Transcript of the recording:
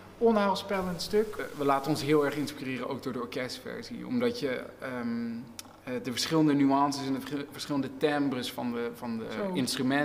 onheilspellend stuk. Eh, we laten ons heel erg inspireren ook door de orkestversie, omdat je ehm, eh, de verschillende nuances en de verschillende timbres van de, van de instrumenten,